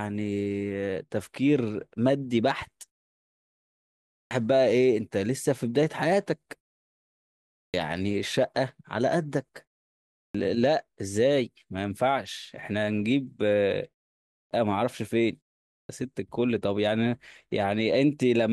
تفكير مادي بحت والواحد بقى ايه انت لسه في بداية حياتك ده يعني الشقة على قدك ال- لا ازاي ما ينفعش احنا هنجيب آه، شقة ما اعرفش فين ست الكل طب يعني يعني انت لما